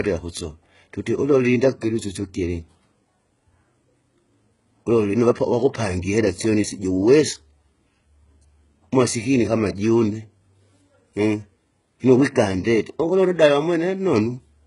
gyakusowa, tutie ulo ulindaki lususu kili, ulo lino wapa wakupangie ihera syoni isi juuwesa, mwasikini kama june. Lino wika ndeti ukulola udawa mwene nnonu